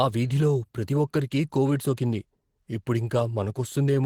వీధిలో ప్రతి ఒక్కరికీ కోవిడ్ సోకింది, ఇప్పుడింక మనకొస్తుందేమో.